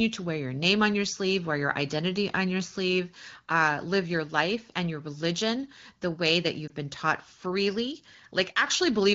to wear your name on your sleeve, wear your identity on your sleeve, uh, live your life and your religion the way that you've been taught freely. Like, actually believe